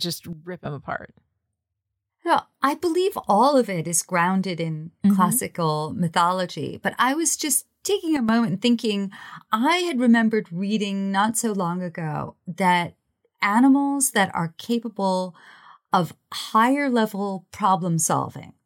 just rip him apart. No, I believe all of it is grounded in mm-hmm. classical mythology, but I was just taking a moment thinking I had remembered reading not so long ago that animals that are capable of higher level problem solving,